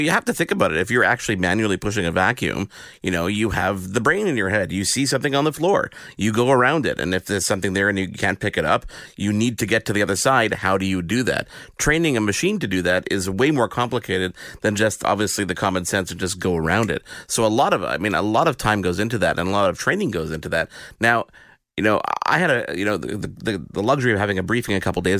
you have to think about it. If you're actually manually pushing a vacuum, you know, you have the brain in your head. You see something on the floor, you go around it. And if there's something there and you can't pick it up, you need to get to the other side. How do you do that? Training a machine to do that is way more complicated than just obviously the common sense and just go around it. So a lot of, I mean, a lot of time goes into that and a lot of training goes into that. Now, you know, I had a you know the, the, the luxury of having a briefing a couple days